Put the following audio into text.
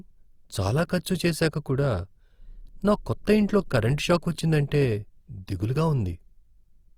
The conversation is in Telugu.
చాలా ఖర్చు చేసాక కూడా నా కొత్త ఇంట్లో కరెంటు షాక్ వచ్చిందంటే దిగులుగా ఉంది.